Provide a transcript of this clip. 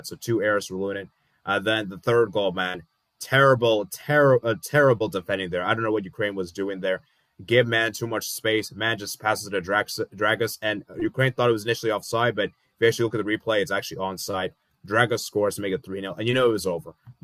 So two errors for Lunin. Uh, then the third goal, man, terrible, terrible, uh, terrible defending there. I don't know what Ukraine was doing there. Give man too much space. Man just passes it to Drax- Dragus, and Ukraine thought it was initially offside, but if you actually look at the replay, it's actually onside. Drago scores to make it 3 0, and you know it was over.